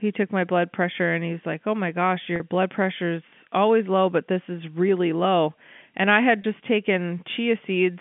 he took my blood pressure and he was like, "Oh my gosh, your blood pressure's always low, but this is really low." And I had just taken chia seeds